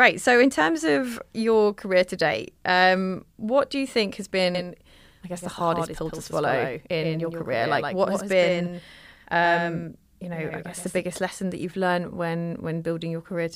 great. So, in terms of your career to date, um, what do you think has been, I guess, the hardest pill to swallow in your career? Like, what has been, um, you know, I guess, the biggest lesson that you've learned when when building your career to